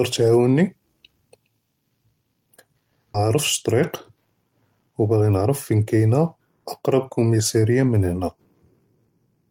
תְעָאוֶנְנִי, עָארֶפְּש אֶטְּרִיק, וּבָעְ'י נְעְרֶף וִין כָּאיְנָה אַקְרַב קוֹמִיסַארִיָּה מִן הְנָא,